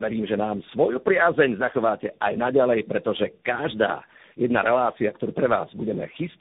verím, že nám svoju priazeň zachováte aj naďalej, protože každá jedna relácia, kterou pre vás budeme chystať